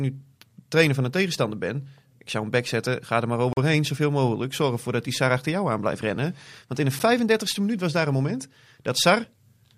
nu trainer van een tegenstander ben... Ik zou hem back zetten, ga er maar overheen, zoveel mogelijk. Zorg ervoor dat die Sar achter jou aan blijft rennen. Want in de 35e minuut was daar een moment dat Sar